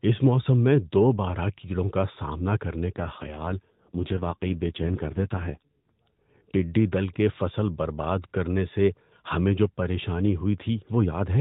اس موسم میں دوبارہ کیڑوں کا سامنا کرنے کا خیال مجھے واقعی بے چین کر دیتا ہے۔ ٹڈی دل کے فصل برباد کرنے سے ہمیں جو پریشانی ہوئی تھی وہ یاد ہے؟